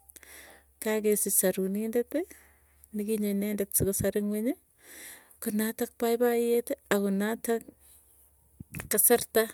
kakesich sarunindeti nikinyo inendet sikosar ingweny. Konatok paipayeti ako natok kasarta